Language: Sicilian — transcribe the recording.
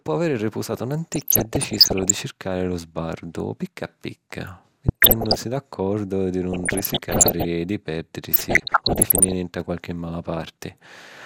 aviri ripusatu n’anticchia, dicìsiru di circari lu sbardu picca a picca, mittènnusi d’accordu di nun risicari di pèrdirisi o di finiri nta qualchi mala parti.